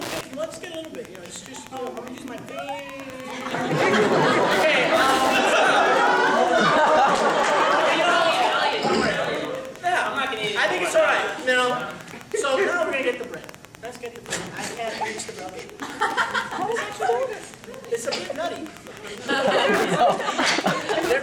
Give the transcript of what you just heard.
a little bit. You know, it's just, oh, I'm going to use my fingers.